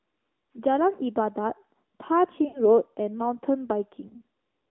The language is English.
Jalan Ibadat Tah Ching and Mountain Biking